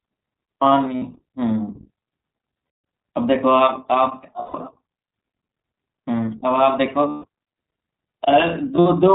पानी हम्म अब देखो आप आप अब हम्म अब आप देखो अरे दुम दुम